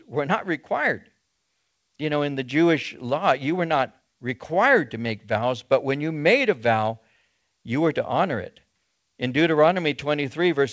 were not required. You know, in the Jewish law, you were not required to make vows, but when you made a vow, you were to honor it. In Deuteronomy 23, verses